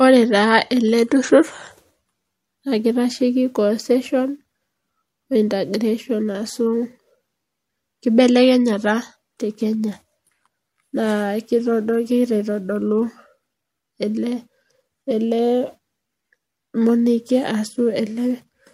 Ore taa ele turur naa, kitasheki cohesion oh integration ashu kibelekenyata te Kenya. Naa kegira aitodolu ele monokie ashu ele